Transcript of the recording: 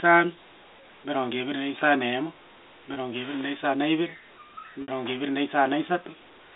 isano, emerongo ebere na isano na emo, emerongo ebere na isano na ibere, emerongo ebere na isano na isato,